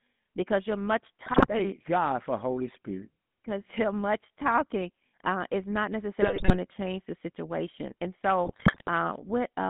because you're much talking. Thank God for Holy Spirit. Because you're much talking uh, is not necessarily going to change the situation. And so, uh, with uh,